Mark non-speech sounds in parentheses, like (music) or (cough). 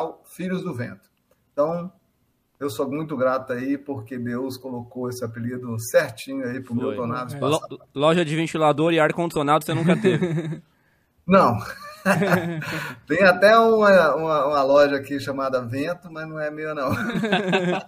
Filhos do Vento. Então, eu sou muito grato aí, porque Deus colocou esse apelido certinho aí para o meu tornado. Loja de ventilador e ar-condicionado você nunca teve. (laughs) (laughs) Não. Tem até uma, uma, uma, loja aqui chamada Vento, mas não é minha, não. (laughs)